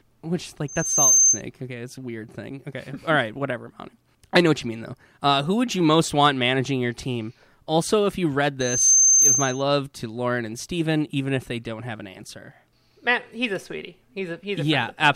which like that's Solid Snake. Okay, it's a weird thing. Okay, all right, whatever. I know what you mean though. Uh, who would you most want managing your team? Also, if you read this, give my love to Lauren and Steven, even if they don't have an answer. Matt, he's a sweetie. He's a he's a yeah, abs-